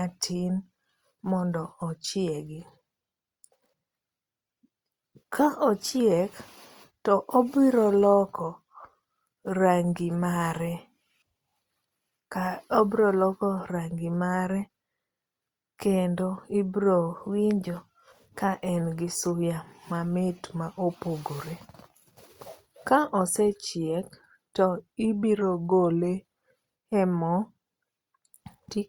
matin mondo ochiegi. Ka ochiek to obiro loko rangi mare ka obiro loko rangi mar ekendo ibiro winjo ka en gi suya mamit ma opogore. Ka osechiek to ibiro gole e mo to